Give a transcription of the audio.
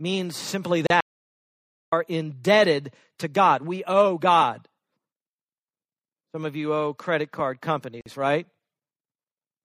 means simply that. are indebted to God. We owe God. Some of you owe credit card companies, right?